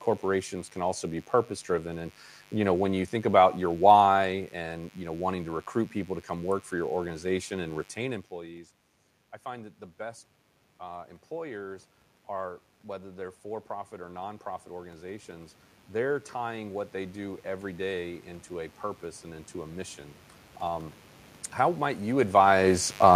Corporations can also be purpose driven. And, you know, when you think about your why and, you know, wanting to recruit people to come work for your organization and retain employees, I find that the best uh, employers are, whether they're for profit or nonprofit organizations, they're tying what they do every day into a purpose and into a mission. Um, how might you advise, uh,